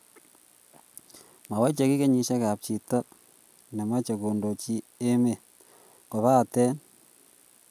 Mawecheki kenyisiekab chito ne machei kondochi emet kobate